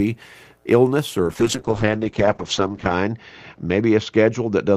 illness or a physical handicap of some kind, maybe a schedule that doesn't